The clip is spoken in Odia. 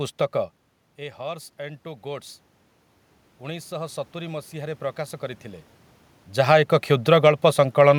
ପୁସ୍ତକ 'a horse and two goats' ଉଣେଇଶଶହ ସତୁରି ମସିହାରେ ପ୍ରକାଶ କରିଥିଲେ, ଯାହା ଏକ କ୍ଷୁଦ୍ରଗଳ୍ପ ସଙ୍କଳନ